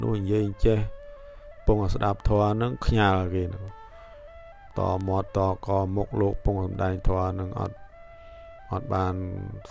នោះនិយាយចេះពងស្ដាប់ធរហ្នឹងខ្ញាល់គេហ្នឹងតមាត់តកមុខលោកពងសម្ដែងធွာនឹងអត់អត់បាន